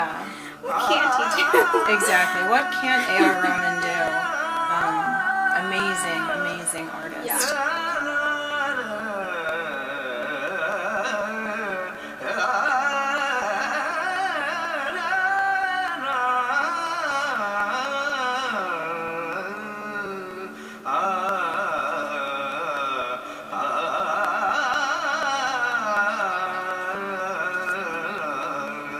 Yeah. What can't he do? exactly. What can A.R. Rahman do? Um, amazing, amazing artist. Yeah.